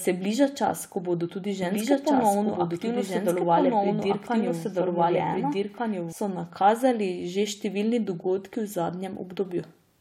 se bliža čas, ko bodo tudi ženske ponovno aktivno sodelovale pri dirkanju v formuli ena, so nakazali že številni dogodki v zadnjem obdobju.